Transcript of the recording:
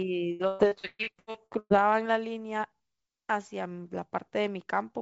los de tu equipo cruzaban la línea hacia m- la parte de mi campo,